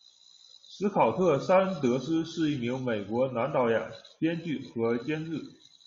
史考特·山德斯是一名美国男导演、编剧和监制。